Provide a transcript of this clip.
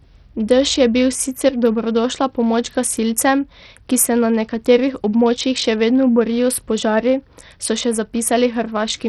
Dež je bil sicer dobrodošla pomoč gasilcem, ki se na nekaterih območjih še vedno borijo s požari, so še zapisali hrvaški